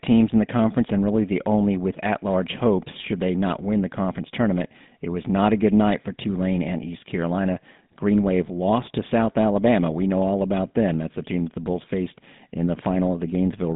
teams in the conference and really the only with at large hopes, should they not win the conference tournament, it was not a good night for Tulane and East Carolina. Green Wave lost to South Alabama. We know all about them. That's the team that the Bulls faced in the final of the Gainesville